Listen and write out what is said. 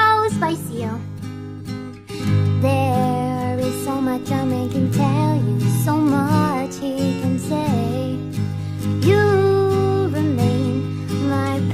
Yeah.